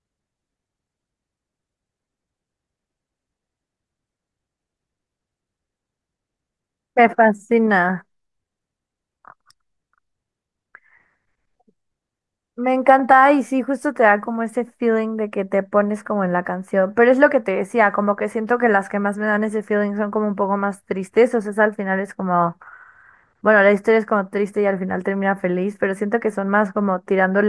Me fascina. Me encanta y sí, justo te da como ese feeling de que te pones como en la canción. Pero es lo que te decía, como que siento que las que más me dan ese feeling son como un poco más tristes. O sea, es al final es como, bueno, la historia es como triste y al final termina feliz, pero siento que son más como tirándole